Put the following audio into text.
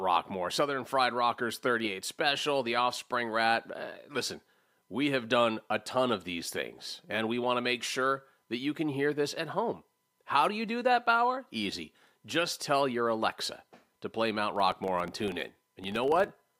Rockmore, Southern Fried Rockers 38 Special, The Offspring Rat. Uh, listen, we have done a ton of these things, and we want to make sure that you can hear this at home. How do you do that, Bower? Easy. Just tell your Alexa to play Mount Rockmore on TuneIn. And you know what?